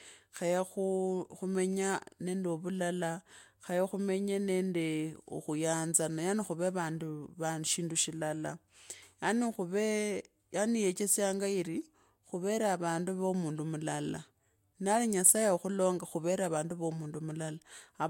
khoye khumenye nende vulala khaye khumanye nende okhuyana na yaani khwe vandu shindu shilala yaani khuvee yaani yechesyanga ni khuvere avandu va mundu va mundu mulala, noli nyasaye wakhulonga khwere vandu vamundu mulala